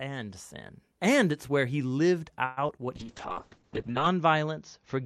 and sin. And it's where he lived out what he taught that nonviolence,